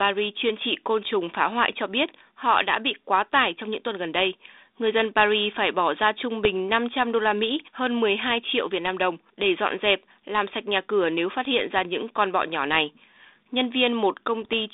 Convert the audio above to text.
Paris chuyên trị côn trùng phá hoại cho biết họ đã bị quá tải trong những tuần gần đây. Người dân Paris phải bỏ ra trung bình 500 đô la Mỹ, hơn 12 triệu Việt Nam đồng để dọn dẹp, làm sạch nhà cửa nếu phát hiện ra những con bọ nhỏ này nhân viên một công ty